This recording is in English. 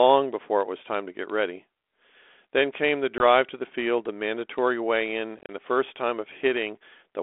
long before it was time to get ready. Then came the drive to the field, the mandatory weigh in, and the first time of hitting the